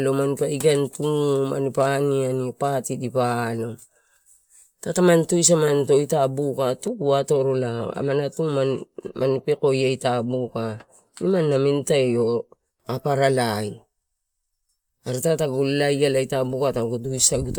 alo manpa idaini mampa aniani pati dipa alo ita tamani tusamanito. Ita buka tu atorola amanatu mani pekoia ita buka nimani namini itoi aparalai. Are tagu lalaia la, ita buka tagu tusaguto